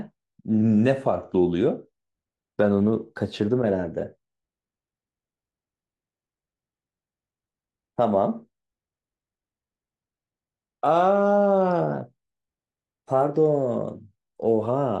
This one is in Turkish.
ne farklı oluyor? Ben onu kaçırdım herhalde. Tamam. Aa, pardon. Oha,